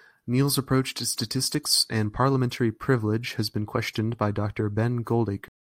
Neill's approach to statistics and parliamentary privilege has been questioned by Doctor Ben Goldacre.